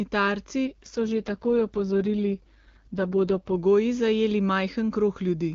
Humanitarci so že takoj opozorili, da bodo pogoji zajeli majhen krog ljudi.